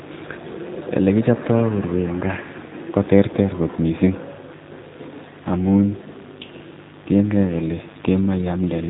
. Olekichoptoo koroi en gaa koterter kot missing amun teyengee kele kemoiniamde